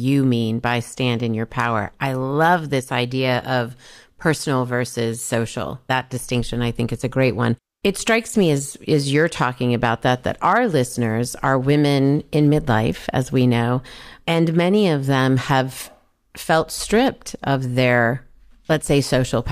you mean by stand in your power. I love this idea of personal versus social. That distinction I think is a great one. It strikes me as as you're talking about that that our listeners are women in midlife as we know and many of them have felt stripped of their let's say, social